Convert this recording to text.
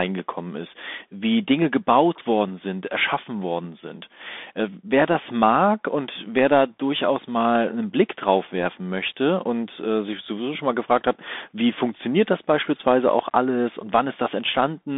reingekommen ist, wie Dinge gebaut worden sind, erschaffen worden sind. Äh, wer das mag und wer da durchaus mal einen Blick drauf werfen möchte und äh, sich sowieso schon mal gefragt hat, wie funktioniert das beispielsweise auch alles und wann ist das entstanden